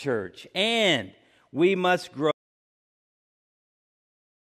church. And we must grow relationships